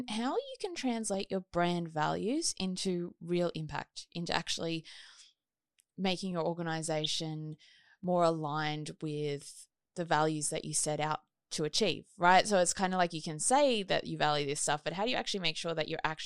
how you can translate your brand values into real impact, into actually making your organization more aligned with the values that you set out to achieve, right? So it's kind of like you can say that you value this stuff, but how do you actually make sure that your actions